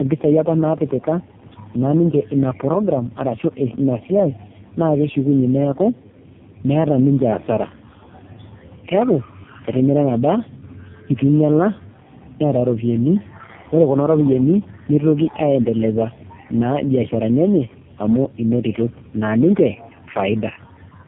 impisai apa natipika naa ninche ina program arashu ina siai naa keshukunyie neeku meeta ninche asara keeku etimira ena daa itu inyiala neeta iropiyiani ore kuna ropiyiani nitoki aendeleza naa imbiasharani enye amu inotito naa ninche faida.